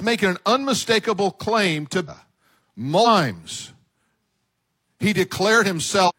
making an unmistakable claim to Multiple times, he declared himself